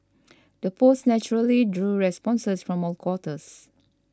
the post naturally drew responses from all quarters